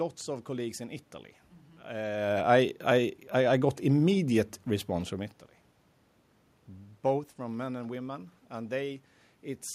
lots of colleagues in Italy. Mm-hmm. Uh, I, I, I got immediate response from Italy, both from men and women. And they, it's